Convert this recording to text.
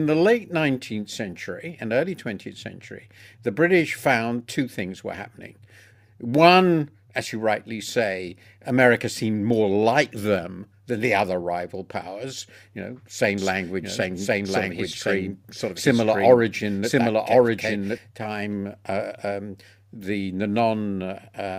the late 19th century and early 20th century. The British found two things were happening. One, as you rightly say, America seemed more like them than the other rival powers. You know, same language, same sort of history, similar origin at that time. Uh, um, the, the non